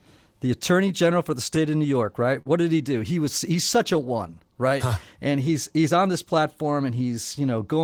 The Attorney General for the state of New York, right? What did he do? He was he's such a one, right? Huh. And he's he's on this platform and he's, you know, going